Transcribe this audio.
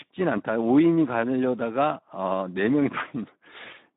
쉽진 않다. 5인이 가려다가, 어, 4명이 빠진,